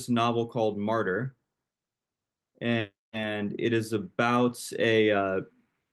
novel called Martyr. and, and it is about a uh,